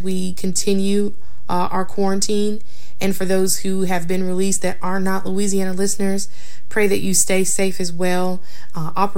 we continue uh, our quarantine. And for those who have been released that are not Louisiana listeners, pray that you stay safe as well, uh,